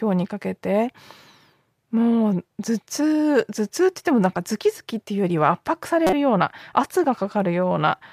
今日にかけてもう頭痛頭痛って言ってもなんかズキズキっていうよりは圧迫されるような圧がかかるような